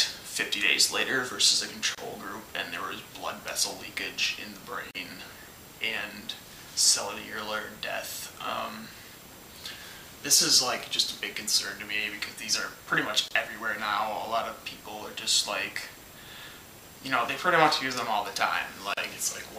50 days later versus a control group and there was blood vessel leakage in the brain and cellular death. Um, this is like just a big concern to me because these are pretty much everywhere now. A lot of people are just like, you know, they pretty much use them all the time. Like, it's like,